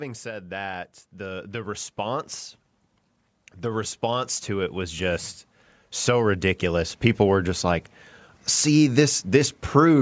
said that, the the response, the response to it was just so ridiculous. People were just like, "See, this this proves